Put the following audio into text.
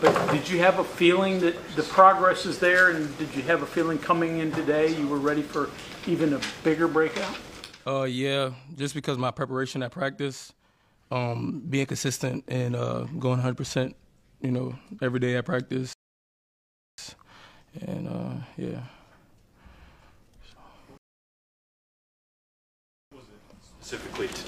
but did you have a feeling that the progress is there? And did you have a feeling coming in today you were ready for even a bigger breakout? Uh, yeah, just because my preparation at practice, um, being consistent and uh, going 100%, you know, every day at practice. And uh, yeah specifically today